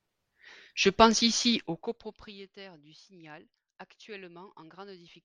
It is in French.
Je pense ici aux copropriétaires du Signal, actuellement en grande